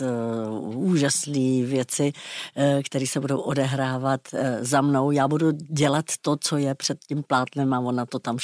uh, úžasné věci, uh, které se budou odehrávat uh, za mnou. Já budu dělat to, co je před tím plátnem a ona to tam